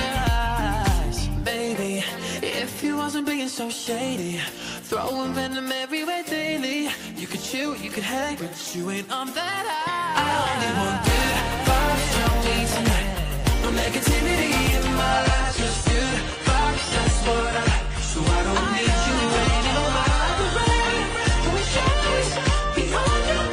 nice. Baby, if you wasn't being so shady, throwing venom everywhere daily. You could chill, you could hang, but you ain't on that high. I only want good vibes, don't need tonight.